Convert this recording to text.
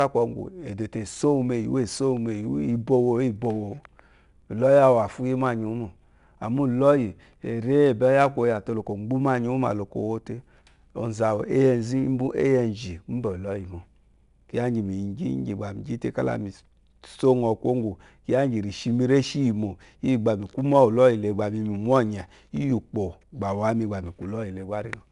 kogu edoté esó meyiwu me yiwu ebowu ebowú uloyi ewo afu eyima nyi wumo ama uloyi aba yako yate lo kugbe umanyi wu ma lo ko wote oza wu eyi ezhi uba uloyi mó kiyá gibà miyi gi ka mígìta msonya ko gù kiya igi ba kishi mi reshi yimú iyi gba mi ku umè woyi le gbá ukpá awamima le gba minyi monye le gba te